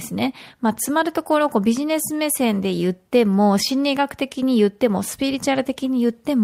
すね。まあ、つまるところ、こうビジネス目線で言っても、心理学的に言っても、スピリチュアル的に言って